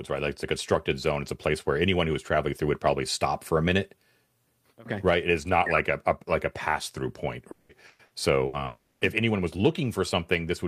right? Like it's a constructed zone. It's a place where anyone who is traveling through would probably stop for a minute. Okay. Right. It is not like a, a like a pass through point, right? So um, if anyone was looking for something, this would